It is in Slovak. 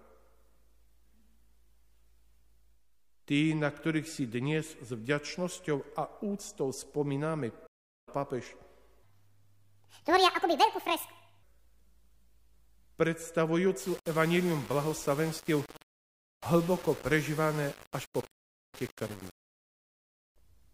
Tí, na ktorých si dnes s vďačnosťou a úctou spomíname, povedal pápež, tvoria akoby veľkú fresku, predstavujúcu evanílium blahoslavenstiev hlboko prežívané až po preliate krvi.